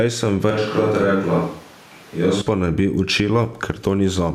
sem večkrat rekla, jaz pa ne bi učila, ker to ni zame.